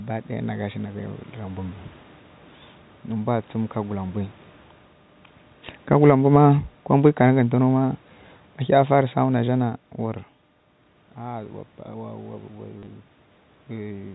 gaba ɗaya naashǝ naghǝi lɗǝra mbwǝ mbwu nǝ mbwa tsǝma ka gula mbwi ka gula mbwu ma ko mbwi kanǝ ghǝtǝnu maa ma ɦya farǝ sawuna zja na wur ahh wa